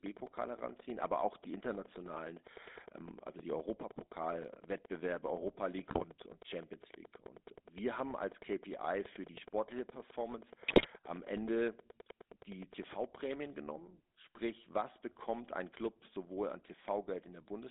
DFB-Pokal heranziehen, aber auch die internationalen, ähm, also die Europapokal-Wettbewerbe, Europa League und, und Champions League. Und wir haben als KPI für die sportliche Performance am Ende die TV-Prämien genommen, sprich, was bekommt ein Club sowohl an TV-Geld in der